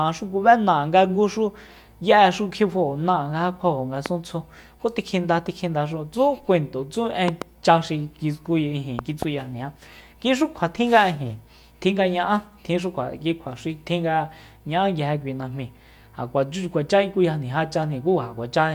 chanxú kubé na'e nga nguxu ye'exu kjifajo ná'e kjuajo ngasuntsju ku tikjindatikjindaxu tsú kuento tsú en cha xi kitku xikitsuyajni kuixukjua tjinga ijin tjin nga ña'á tjin xukjua ki kjua xi tjin nga ña'á nguije kui najmíi ja kuachux ja kuacha ikuyajni jachajni ku ja kuacha